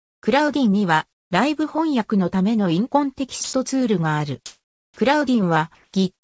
クラウディンには、ライブ翻訳のためのインコンテキストツールがある。クラウディンは